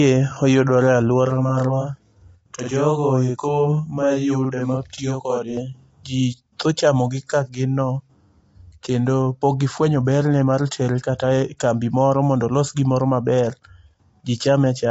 oyudore e aluora marwa, to jogo eko mayude matiyo kode , ji tho chamogi kaka gin no, kendo pok gifuenyo berne mar tere kata ekambi moro mondo olos gimoro maber. Ji chame